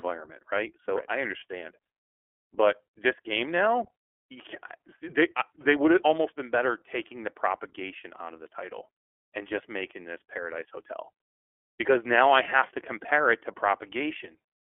environment, right? So right. I understand. But this game now, they they would have almost been better taking the propagation out of the title and just making this Paradise Hotel, because now I have to compare it to propagation,